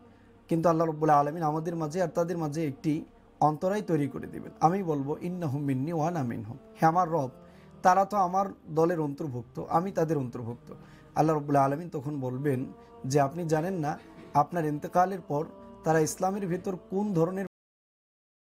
কিন্তু আল্লাহ রব্বুল্লাহ আলমিন আমাদের মাঝে আর তাদের মাঝে একটি অন্তরায় তৈরি করে দেবেন আমি বলবো ইন্না হুম মিন্নি ওয়ান আমিন হুম হ্যাঁ আমার রব তারা তো আমার দলের অন্তর্ভুক্ত আমি তাদের অন্তর্ভুক্ত আল্লাহ রবুল্লা আলমিন তখন বলবেন যে আপনি জানেন না আপনার ইন্তেকালের পর তারা ইসলামের ভেতর কোন ধরনের